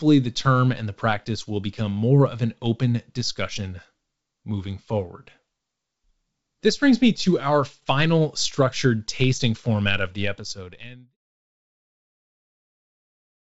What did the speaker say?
the term and the practice will become more of an open discussion moving forward. This brings me to our final structured tasting format of the episode, and this is one that I didn't even know existed